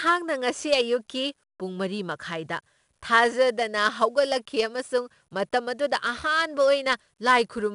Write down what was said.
ꯑꯩꯍꯥꯛꯅ ꯉꯁꯤ ꯑꯌꯨꯛꯀꯤ ꯄꯨꯡ ꯃꯔꯤ ꯃꯈꯥꯢꯗ ꯊꯥꯖꯗꯅ ꯍꯧꯒꯠꯂꯛꯈꯤ ꯑꯃꯁꯨꯡ ꯃꯇꯝ ꯑꯗꯨꯗ ꯑꯍꯥꯟꯕ ꯑꯣꯏꯅ ꯂꯥꯏ ꯈꯨꯔꯨꯝꯕ